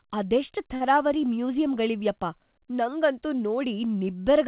ಅದೆಷ್ಟ್‌ ಥರಾವರಿ ಮ್ಯೂಸಿಯಮ್‌ಗಳಿವ್ಯಪ್ಪ! ನಂಗಂತೂ ನೋಡಿ ನಿಬ್ಬೆರಗಾಗೋಯ್ತು.